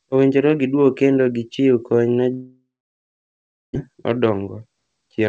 Owinjore gi duogi kendo gi chiwo kony ne odong ochien